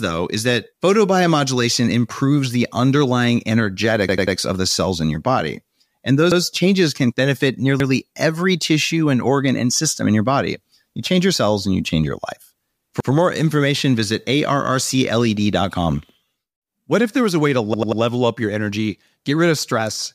though, is that photobiomodulation improves the underlying energetics of the cells in your body. And those changes can benefit nearly every tissue and organ and system in your body. You change your cells and you change your life. For more information, visit arrcled.com. What if there was a way to level up your energy, get rid of stress,